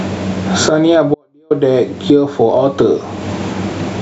Saniya Deodeok Gui for Author